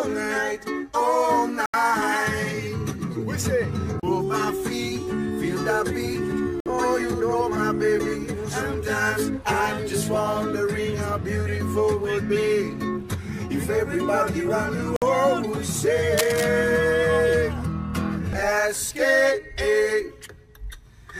night, all night. We say, move my feet, feel that beat, oh you know my baby. Sometimes I'm just wondering how beautiful it would be if everybody around the world would say, Ask it.